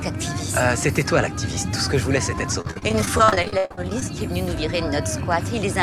activiste. Euh, c'était toi l'activiste. Tout ce que je voulais, c'était de sauter. Une fois, on a eu la police qui est venue nous virer de notre squat. Il les a